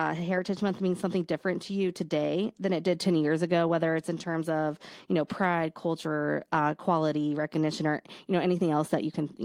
Heritage Month mean something different to you today than it did 10 years ago, whether it's in terms of, you know, pride, culture, uh, quality, recognition, or, you know, anything else that you can, you